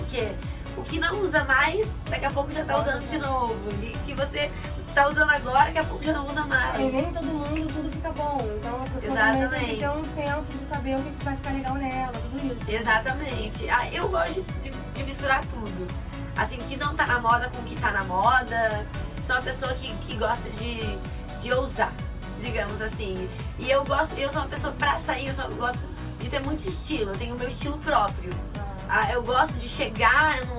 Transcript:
Porque o que não usa mais, daqui a pouco já tá usando de novo. E que você tá usando agora, daqui a pouco já não usa mais. E nem todo mundo tudo fica bom. Então a pessoa Exatamente. tem que ter um senso de saber o que vai ficar legal nela, tudo isso. Exatamente. Ah, eu gosto de, de misturar tudo. Assim, o que não tá na moda com o que tá na moda. Sou uma pessoa que, que gosta de, de ousar, digamos assim. E eu gosto, eu sou uma pessoa pra sair, eu, sou, eu gosto de ter muito estilo, eu tenho o meu estilo próprio. Ah. ah, eu gosto de chegar num